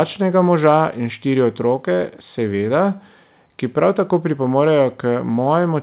lačnega moža in štiri otroke, seveda, ki prav tako pripomorejo k mojemu